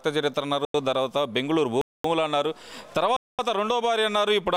రక్త చరిత్ర అన్నారు తర్వాత బెంగళూరు భూములు అన్నారు తర్వాత రెండో భార్య అన్నారు ఇప్పుడు